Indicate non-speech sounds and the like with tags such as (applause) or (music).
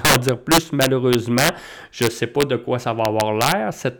(laughs) en dire plus, malheureusement. Je ne sais pas de quoi ça va avoir l'air, cette